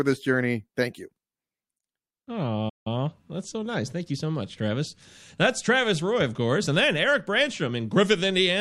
this journey. Thank you. Oh, that's so nice. Thank you so much, Travis. That's Travis Roy, of course, and then Eric Branstrom in Griffith, Indiana,